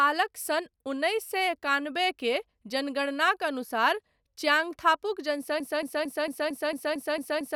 नेपालक सन् उन्नैस सए एकानबे के जनगणनाक अनुसार च्याङथापुक जनसंख्या